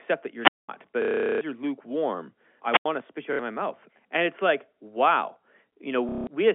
accept that not but you're lukewarm i want to spit you of my mouth and it's like wow you know we as